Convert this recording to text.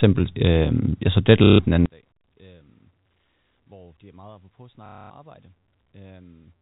eksempel. Øh, jeg så Deadline den anden dag, øh, hvor de er meget på snakket arbejde. Øh,